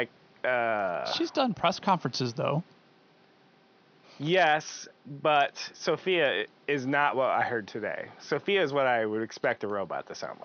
uh, she's done press conferences though yes but sophia is not what i heard today sophia is what i would expect a robot to sound